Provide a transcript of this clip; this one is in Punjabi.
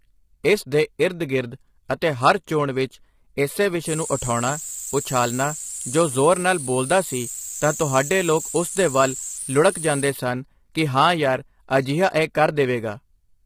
ਇਸ ਦੇ ਈਰਦ ਗਿਰਦ ਅਤੇ ਹਰ ਚੋਣ ਵਿੱਚ ਇਸੇ ਵਿਸ਼ੇ ਨੂੰ ਉਠਾਉਣਾ, ਉਛਾਲਨਾ ਜੋ ਜ਼ੋਰ ਨਾਲ ਬੋਲਦਾ ਸੀ ਤਾਂ ਤੁਹਾਡੇ ਲੋਕ ਉਸ ਦੇ ਵੱਲ਼ ਲੁੜ੍ਹਕ ਜਾਂਦੇ ਸਨ ਕਿ ਹਾਂ ਯਾਰ ਅਜਿਹਾ ਇਹ ਕਰ ਦੇਵੇਗਾ।